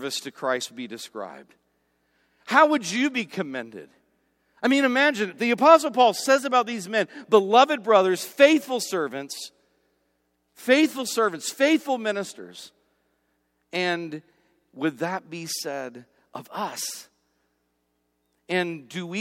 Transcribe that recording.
to Christ be described? How would you be commended? I mean, imagine the Apostle Paul says about these men, beloved brothers, faithful servants, faithful servants, faithful ministers. And would that be said of us? And do we